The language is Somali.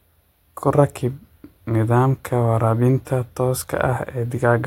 Ku rakib nidaamka waraabinta tooska ah ee digaaga.